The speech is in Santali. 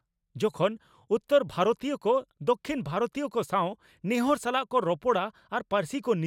ᱡᱚᱠᱷᱚᱱ ᱩᱛᱛᱚᱨ ᱵᱷᱟᱨᱚᱛᱤᱭᱟᱹ ᱠᱚ ᱫᱚᱠᱠᱷᱤᱱ ᱵᱷᱟᱨᱚᱛᱤᱭᱚ ᱠᱚ ᱥᱟᱶ ᱱᱮᱦᱚᱨ ᱥᱟᱞᱟᱜ ᱠᱚ ᱨᱚᱯᱚᱲᱼᱟ ᱟᱨ ᱯᱟᱹᱨᱥᱤ ᱠᱚ